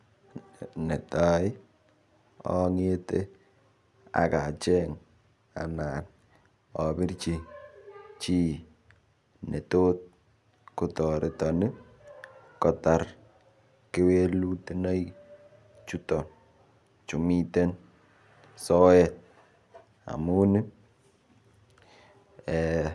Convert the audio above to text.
Netai angete akacheng ana abirchi chi ne tot kotoreton kotar kewelutonoik chuton chu miten soet amun